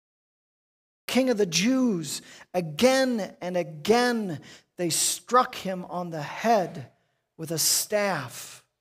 King of the Jews! Again and again they struck him on the head with a staff